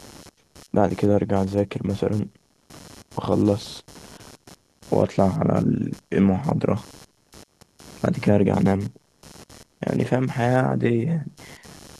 كده ارجع اذاكر مثلا واخلص واطلع على المحاضرة بعد كده ارجع انام يعني فاهم حياة عادية